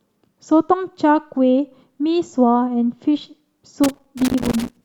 Sotong Char Kway Mee Sua and fish soup bee hoon